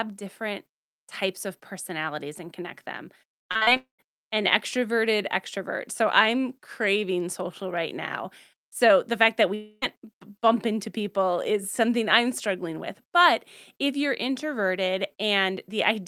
different types of personalities and connect them. I'm an extroverted extrovert, so I'm craving social right now. So the fact that we bump into people is something I'm struggling with. But if you're introverted and the idea